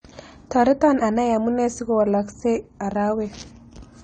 Tooreeton anai amunee sigowalaksek araawek